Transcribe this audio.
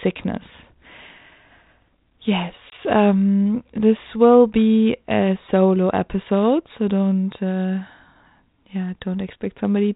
sickness. Yes, um, this will be a solo episode, so don't, uh, yeah, don't expect somebody